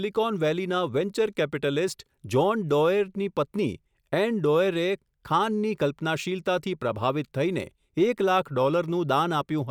silicon વેલીના venture capitalist, John ડોએરની પત્ની એન ડોએરેએ ખાનની કલ્પનાશીલતાથી પ્રભાવિત થઈને, એક લાખ ડોલરનું દાન આપ્યું